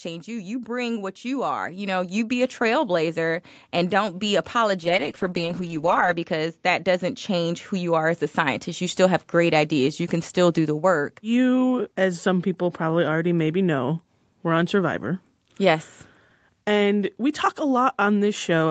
change you. You bring what you are. You know, you be a trailblazer and don't be apologetic for being who you are because that doesn't change who you are as a scientist. You still have great ideas. You can still do the work. You as some people probably already maybe know, we're on Survivor. Yes. And we talk a lot on this show